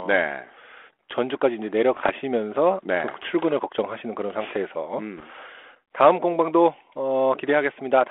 네. 전주까지 이제 내려가시면서 네. 그 출근을 걱정하시는 그런 상태에서 음. 다음 공방도 어, 기대하겠습니다.